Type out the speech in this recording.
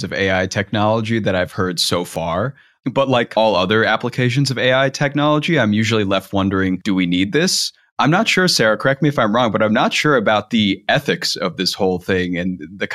of AI technology that I've heard so far. But like all other applications of AI technology, I'm usually left wondering do we need this? I'm not sure, Sara, correct me if I'm wrong, but I'm not sure about the ethics of this whole thing and the